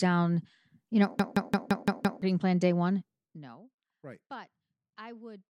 down, you know, marketing plan day one? No. Right. But I would